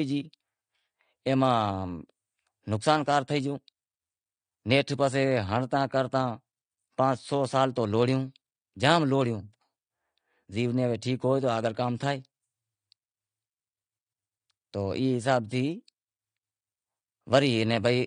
گئی، اے ماں نقصان تھے گیو، نیٹھ ہنڑتا ہنڑتا پانس سال لوڑیو، جام لوڑیو، جے ٹھیک ہوئے تو کام تھے، تو ای حساب تھی،